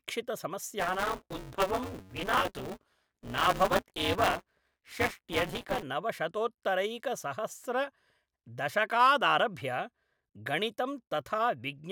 अनिरीक्षितसमस्यानां उद्भवं विना तु नाभवत् एव षष्ट्यधिकनवशतोत्तरैकसहस्रदशकादारभ्य, गणितं तथा